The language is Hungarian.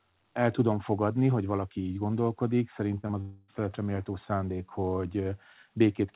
el tudom fogadni, hogy valaki így gondolkodik. Szerintem az tiszteletre méltó szándék, hogy békét